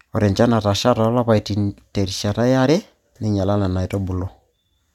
Ore enchan Natasha toolapaitin terishata yare neinyala Nena aitubulu.